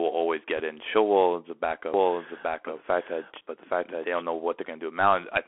always get in. Chilwell is a backup, but the fact that they don't know what they're going to do with Mount, I